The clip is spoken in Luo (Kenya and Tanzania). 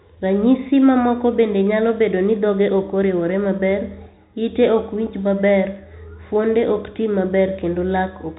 Ranyisi mamoko bende nyalo bedo ni dhoge ok oriwore maber, ite ok winj maber, fuonde ok ti maber, kendo lak ok